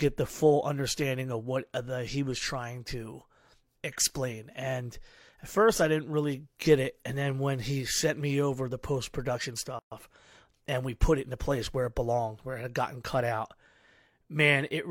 get the full understanding of what uh, the, he was trying to explain. And at first, I didn't really get it. And then when he sent me over the post production stuff and we put it in a place where it belonged, where it had gotten cut out, man, it